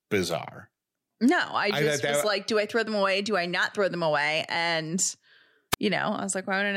bizarre. No, I just I was like, do I throw them away? Do I not throw them away? And, you know, I was like, why would I